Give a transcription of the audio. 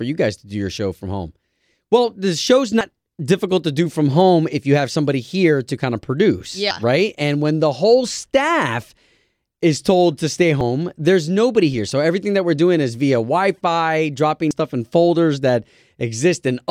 you guys to do your show from home? Well, the show's not difficult to do from home if you have somebody here to kind of produce. Yeah. Right? And when the whole staff is told to stay home, there's nobody here. So everything that we're doing is via Wi-Fi, dropping stuff in folders that exist in